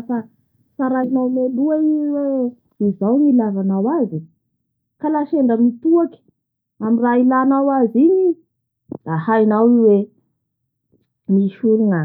lafa tsarainao mihaloha i hoe izao ny ilaovanao azy ka lla sendra mitoaky amin'ny raha ilainao azy igny i, da haianao hoe misy hoe misy olo gnagny.